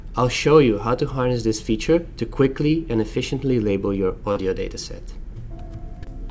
I'll show you how to harness this feature to quickly and efficiently label your audio dataset.